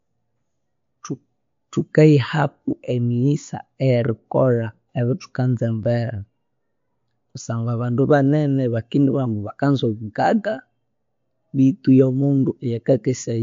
thu- thukayihaku emighisa eyerikolha ebyuthukanza embere. Kusangwa abandu banene bakindibughambu bakanza obugaga bithu yomundu ayakakesaya